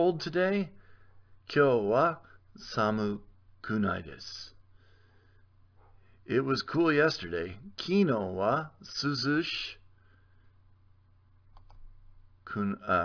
cold today. Kyo samu samukunai It was cool yesterday. Kino wa suzush kun, uh,